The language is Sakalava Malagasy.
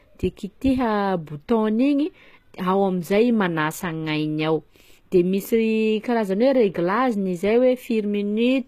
de kitiha bouton-n'igny de ao am'izay manasa agnainy... ao, de misy karazany hoe reglageny izay hoe firy minuty